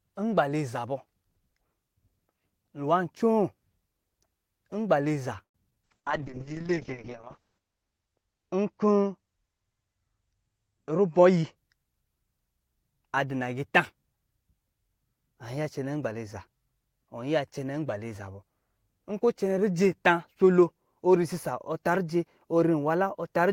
ngbaliza bɔ. Nwá ncoo, ngbaliza a di miyɛlɛ gɛgɛ̄ wa. Nkɔ̄ rubɔ yi a di nagitá, lan iya cɛnɛ ngbaliza, ɔ iya cɛnɛ ngbaliza bɔ. Nkɔ̄ cɛnɛ rije tá soloo, ɔ ri sisa ɔ ta rije, ɔ ri nwaala ɔ ta